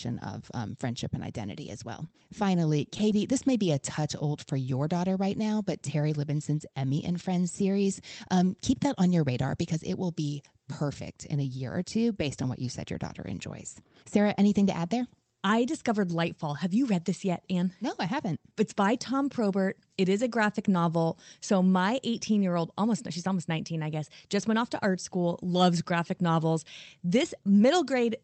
of um, friendship and identity as well. Finally, Katie, this may be a touch old for your daughter right now, but Terri Libenson's Emmie and Friends series, um, keep that on your radar because it will be perfect in a year or two based on what you said your daughter enjoys. Sarah, anything to add there? I discovered Lightfall. Have you read this yet, Anne? No, I haven't. It's by Tom Probert. It is a graphic novel. So my 18 year old, almost she's almost 19, I guess, just went off to art school. Loves graphic novels. This middle grade